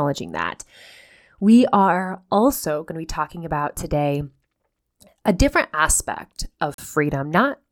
acknowledging that we are also going to be talking about today a different aspect of freedom, not